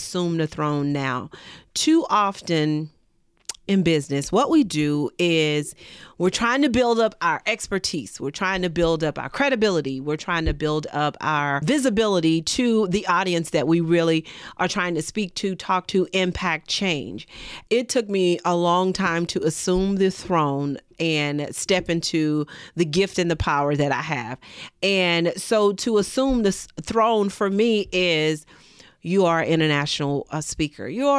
assume the throne now. Too often, in business, what we do is we're trying to build up our expertise, we're trying to build up our credibility, we're trying to build up our visibility to the audience that we really are trying to speak to, talk to, impact change. It took me a long time to assume the throne and step into the gift and the power that I have. And so to assume the throne for me is you are an international uh, speaker, you are